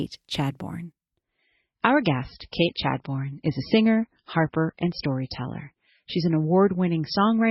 Chadbourne. Our guest, Kate Chadbourne, is a singer, harper, and storyteller. She's an award winning songwriter